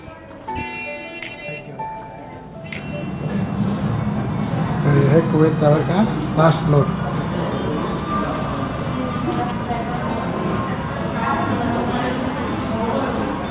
हुए टावर का last floor